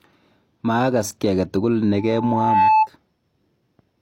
maakas kiy age tugul ne kemwaa amut